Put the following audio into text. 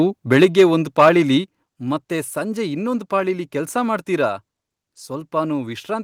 ಬೆಳಗ್ಗೆ ಒಂದ್ ಪಾಳಿಲಿ ಮತ್ತೆ ಸಂಜೆ ಇನ್ನೊಂದ್ ಪಾಳಿಲಿ ಕೆಲ್ಸ ಮಾಡ್ತೀರ! ಸ್ವಲ್ಪನೂ ವಿಶ್ರಾಂತಿನೇ